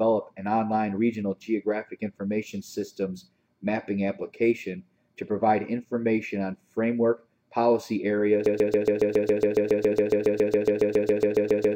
develop an online regional geographic information systems mapping application to provide information on framework, policy areas,